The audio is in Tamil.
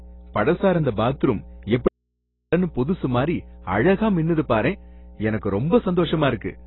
பழசா இருந்த பாத்ரூம் எப்படி பளன்னு புதுசு மாதிரி அழகா மின்னுது பாரேன், எனக்கு ரொம்ப சந்தோஷமா இருக்கு.